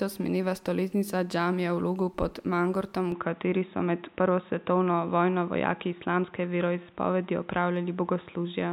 mineva stoletnica džamije v Logu pod Mangartom, v kateri so med prvo svetovno vojno vojaki islamske veroizpovedi opravljali bogoslužja.